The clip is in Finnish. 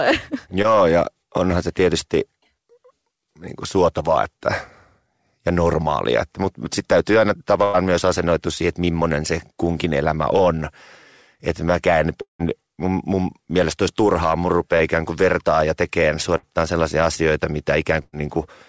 Joo ja onhan se tietysti niin kuin suotavaa, että ja normaalia. Mutta mut sitten täytyy aina tavallaan myös asennoitu siihen, että millainen se kunkin elämä on. Että mäkään en, mun, mun mielestä olisi turhaa mun rupeaa ikään kuin vertaa ja tekeen suorittaa sellaisia asioita, mitä ikään kuin niin, kuin